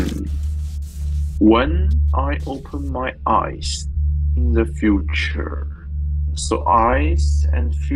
When I open my eyes in the future. So eyes and